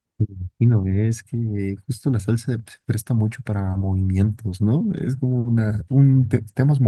Me imagino, eh, es que justo la salsa se presta mucho para movimientos, ¿no? Es como una, un te- temas